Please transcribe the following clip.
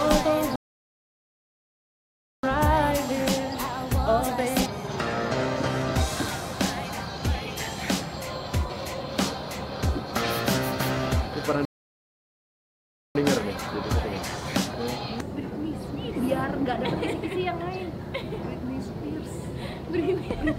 denger nih? Britney Spears biar nggak ada yang lain